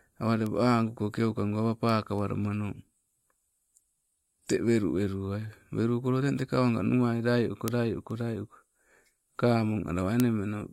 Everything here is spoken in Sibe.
awagoo te aangu koo pakawalamanoo te weluwelu uwai weluwakoloo teng teka oga nuwai laiuko, laiuko laiuko kamong alawai